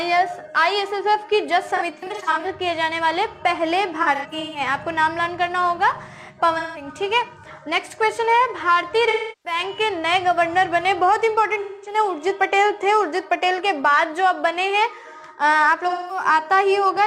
S ISSF की जज समिति में शामिल किए जाने वाले पहले भारतीय हैं आपको नाम लान करना होगा पवन ठीक है नेक्स्ट क्वेश्चन है भारतीय बैंक के नए गवर्नर बने बहुत इंपॉर्टेंट है उर्जित पटेल थे उर्जित पटेल के बाद जो अब बने हैं आप लोगों आता ही होगा